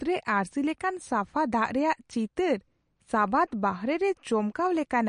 ᱨᱮ ᱟᱹᱨᱥᱤ ᱞᱮᱠᱟᱱ ᱥᱟᱯᱷᱟ ᱫᱟᱜ ᱨᱮᱭᱟᱜ ᱪᱤᱛᱟᱹᱨ ᱥᱟᱵᱟᱫ ᱵᱟᱦᱚᱨᱮ ᱨᱮ ᱪᱚᱢᱠᱟᱣ ᱞᱮᱠᱟᱱᱟᱜᱼᱟ